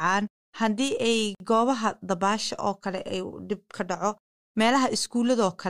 dhacaan haddii ay goobaha dabaasha oo kale ay dhib ka dhaco meelaha iskuulladoo